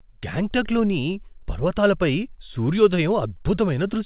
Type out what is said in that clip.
గాంగ్టక్లోని పర్వతాలపై సూర్యోదయం అద్భుతమైన